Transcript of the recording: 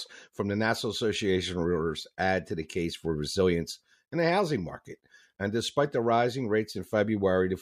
from the National Association of Realtors add to the case for resilience in the housing market. And despite the rising rates in February,